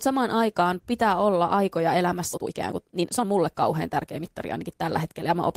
samaan aikaan pitää olla aikoja elämässä, irrottautuu ikään kuin. Niin se on mulle kauhean tärkeä mittari ainakin tällä hetkellä ja mä